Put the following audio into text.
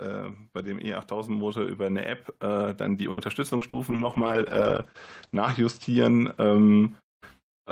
äh, bei dem E8000 Motor über eine App äh, dann die Unterstützungsstufen nochmal äh, nachjustieren. Ähm, äh,